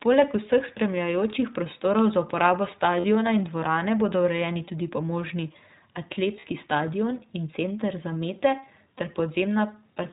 Poleg vseh spremljajočih prostorov za uporabo stadiona in dvorane bodo urejeni tudi pomožni atletski stadion in center za mete ter podzemna